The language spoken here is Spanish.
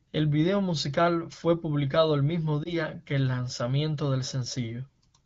El vídeo musical fue publicado el mismo día que el lanzamiento del sencillo.